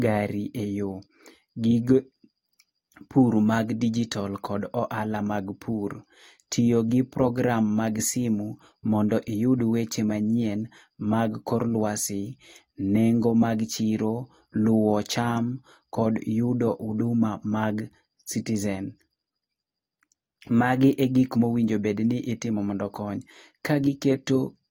gari e yo. Gige pur mag digital]cs] kod ohala mag pur. Tiyo gi program mag simu mondo iyud weche manyien mag kor lwasi. Nengo mag chiro. Luwo cham kod yudo huduma mag citizen. Magi e gik mowinjo bed ni itimo mondo okony. Kagiketo